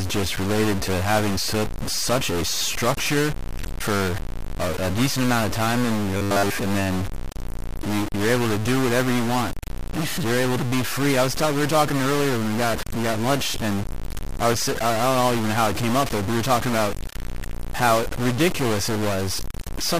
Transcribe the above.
just related to having su- such a structure for a, a decent amount of time in your life, and then you you're able to do whatever you want. and you're able to be free. I was talking. We were talking earlier when we got we got lunch, and I was I don't know even how it came up, but we were talking about how ridiculous it was.